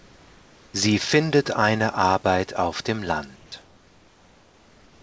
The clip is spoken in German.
Sie findet eine Arbeit auf dem Land.